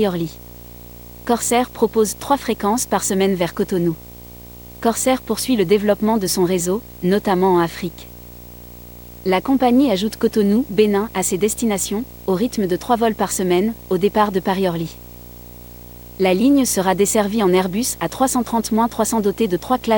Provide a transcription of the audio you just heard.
Paris-Orly. Corsair propose trois fréquences par semaine vers Cotonou. Corsair poursuit le développement de son réseau, notamment en Afrique. La compagnie ajoute Cotonou, Bénin à ses destinations, au rythme de trois vols par semaine, au départ de Paris-Orly. La ligne sera desservie en Airbus à 330-300 dotée de trois classes